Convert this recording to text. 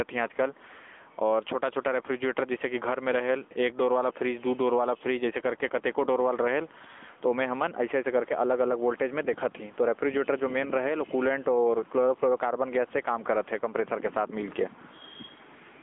जायल।